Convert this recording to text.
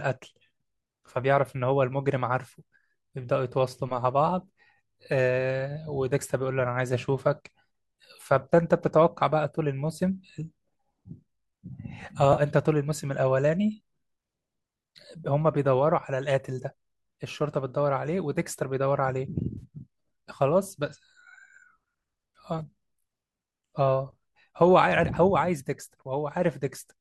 القتل فبيعرف إن هو المجرم عارفه يبدأوا يتواصلوا مع بعض آه وديكستا بيقول له أنا عايز أشوفك فأنت بتتوقع بقى طول الموسم آه أنت طول الموسم الأولاني هما بيدوروا على القاتل ده الشرطة بتدور عليه وديكستر بيدور عليه خلاص بس آه, آه هو عايز هو عايز ديكستر وهو عارف ديكستر